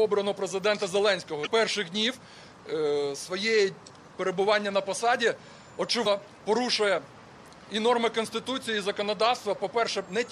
новообраного президента Зеленського, перших днів своєї перебування на посаді очевидно порушує і норми конституції, і законодавства. По перше, не